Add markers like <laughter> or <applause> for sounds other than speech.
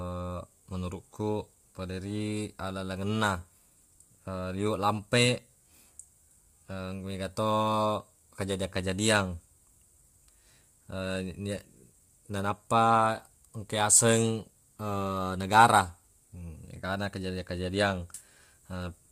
<hesitation> menuruq ku pole ri allalenna <hesitation> liweq lampe <hesitation> mega to kajadia-kajadiang <hesitation> nia- nanappa engka yaseng <hesitation> negara he egana kejadia-kejadiang. He